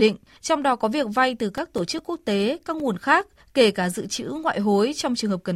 định, trong đó có việc vay từ các tổ chức quốc tế, các nguồn khác, kể cả dự trữ ngoại hối trong trường hợp cần